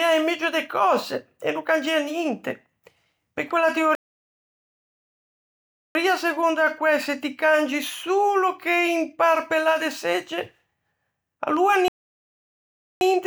un muggio de cöse, e no cangiæ ninte, pe quella teoria segondo a quæ se ti cangi solo che un parpellâ de çegge, e aloa ninte